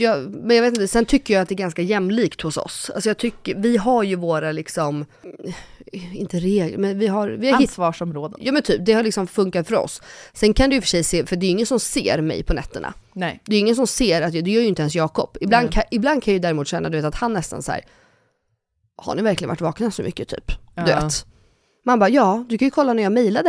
jag, men jag vet inte, sen tycker jag att det är ganska jämlikt hos oss. Alltså jag tycker, vi har ju våra liksom, inte regler, men vi har... Vi har Ansvarsområden. Hit, ja men typ, det har liksom funkat för oss. Sen kan du i och för sig se, för det är ju ingen som ser mig på nätterna. Nej. Det är ingen som ser att, det gör ju inte ens Jakob. Ibland, mm. kan, ibland kan jag ju däremot känna du vet, att han nästan så här, har ni verkligen varit vakna så mycket typ? Ja. Du vet. Man bara, ja, du kan ju kolla när jag mejlade